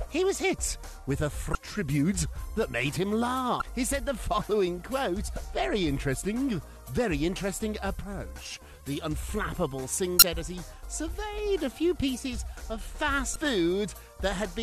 he was hit with a fried tribute that made him laugh. He said the following quote, very interesting very interesting approach, the unflappable singer said as he surveyed a few pieces of fast food that had